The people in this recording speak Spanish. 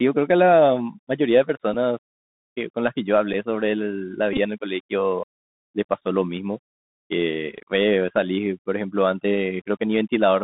Creo que la mayoría de personas que- con las que yo hablé sobre el- la vida en el colegio les pasó lo mismo. Que eh, salí, por ejemplo, antes creo que ni ventilador